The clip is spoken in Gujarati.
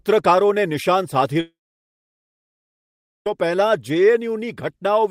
પત્રકારોને નિશાન સાધી પહેલા જે.એન.યુ.ની ઘટનાઓ